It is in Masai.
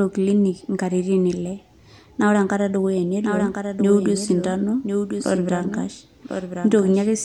clinic katitin ile, naa ore enkata edukuya tenelo neudi osindano lorpirangash nitoki ake